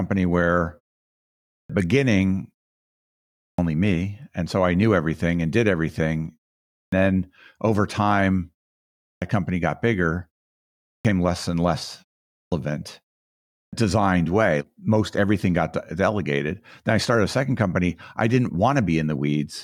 company where beginning it only me. And so I knew everything and did everything. then over time, that company got bigger, became less and less relevant designed way. Most everything got de- delegated. Then I started a second company. I didn't want to be in the weeds.